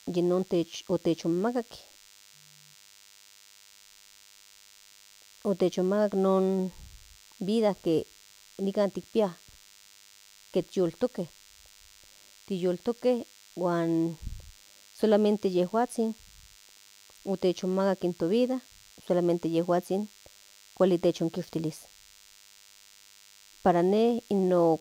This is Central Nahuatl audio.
yi non otechonmaka non vida tlen neki pia ketyiultuke huan solamente inyejuazhin otechonmaka in to vida solamente inyejuazhin kuali otechokonkishtilis para in ne no